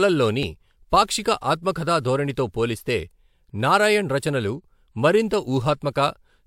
నవలల్లోని పాక్షిక ఆత్మకథా ధోరణితో పోలిస్తే నారాయణ్ రచనలు మరింత ఊహాత్మక,